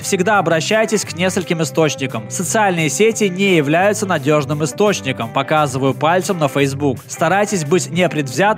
всегда обращайтесь к нескольким источникам. Социальные сети не являются надежным источником, показываю пальцем на Facebook. Старайтесь быть непредвзятыми